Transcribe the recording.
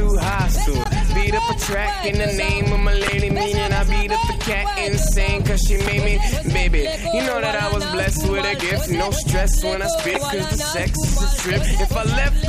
hostile. Beat up a track in the name of my lady, meaning I beat up the cat insane, cause she made me. Baby, you know that I was blessed with a gift. No stress when I spit, cause the sex is a trip. If I left